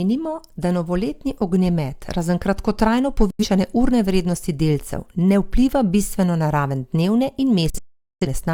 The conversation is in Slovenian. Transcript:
Menimo, da novoletni ognjemet razen kratkotrajno povišane urne vrednosti delcev ne vpliva bistveno na raven dnevne in mesečne